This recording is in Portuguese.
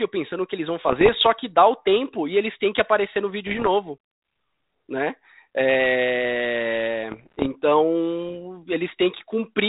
ou pensando o que eles vão fazer, só que dá o tempo e eles têm que aparecer no vídeo de novo né? É... Então eles têm que cumprir